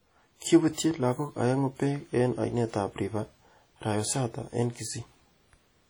Kebutyi lakok aengu beng eng ainet ab River Rionsata eng Kisii.